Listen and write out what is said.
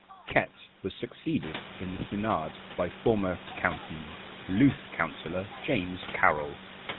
Kett was succeeded in the Seanad by former County Louth councillor James Carroll.